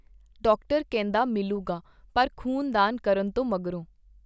Doctor ਕਹਿੰਦਾ ਮਿਲੁਗਾ ਪਰ ਖ਼ੂਨਦਾਨ ਕਰਨ ਤੋਂ ਮਗਰੋਂ.